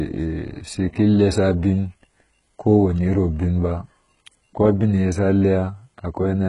shiki lesa abin kowani iri obin ko wani iriobin baa, ko abin akoi abin eye sa lea akoi eye hana